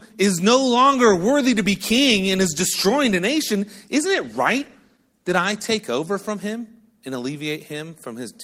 is no longer worthy to be king and is destroying the nation, isn't it right that I take over from him and alleviate him from his